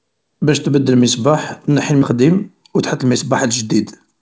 باش تبدل مصباح، تنحي لقديم و نحط المصباح لجديد.